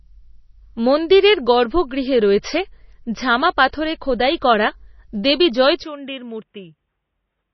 মন্দিরের গর্ভগৃহে রয়েছে ঝামা পাথরে খোদাই করা দেবী জয়চন্ডীর মূর্তি